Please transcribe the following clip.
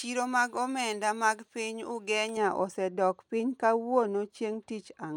chiro mag omenda mag piny Ugenya osedok piny kawuono chieng' tich